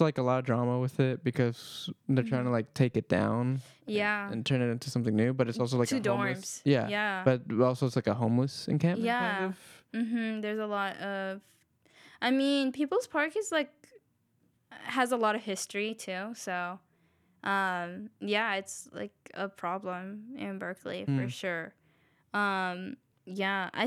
like a lot of drama with it because they're mm-hmm. trying to mm-hmm. like take it down. Yeah. And, and, turn it into something new, but it's also like two dorms. Homeless, yeah. Yeah. But also it's like a homeless encampment. Yeah. Kind of. Mhm. There's a lot of, I mean, People's Park is like has a lot of history too, so um, yeah, it's like a problem in Berkeley mm. for hmm. sure. Um, yeah, I